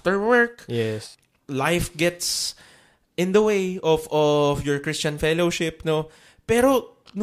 work. Yes. Life gets in the way of of your Christian fellowship, no? Pero